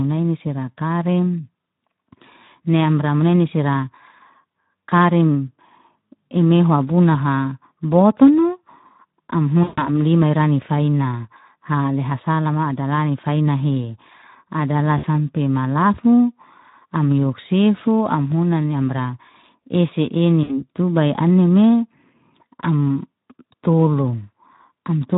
munaini sirakarim. Nea amra munani sira karim imehu abuna ha botono. Am huna am lima irani faina. leha salama adalani fainahi adalah sampe malafu. Am yok sifu, am huna ni amra esi enin tubai anime, am tolu am